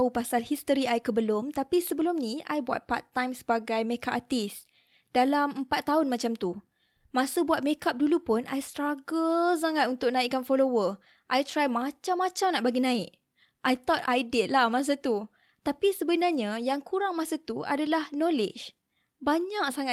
pasal history I ke belum, tapi sebelum ni, I buat part-time sebagai makeup artist. Dalam 4 tahun macam tu. Masa buat makeup dulu pun, I struggle sangat untuk naikkan follower. I try macam-macam nak bagi naik. I thought I did lah masa tu. Tapi sebenarnya yang kurang masa tu adalah knowledge. Banyak sangat